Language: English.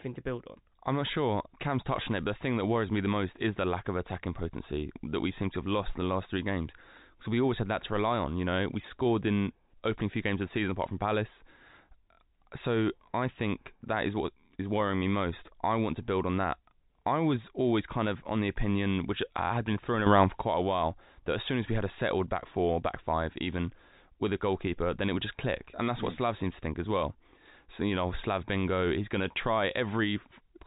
anything to build on? I'm not sure. Cam's touched on it, but the thing that worries me the most is the lack of attacking potency that we've seemed to have lost in the last three games. Because we always had that to rely on. You know, we scored in opening few games of the season apart from Palace. So I think that is what is worrying me most. I want to build on that. I was always kind of on the opinion, which I had been thrown around for quite a while, that as soon as we had a settled back four, back five, even with a goalkeeper, then it would just click. And that's what mm. Slav seems to think as well. So, you know, Slav bingo, he's going to try every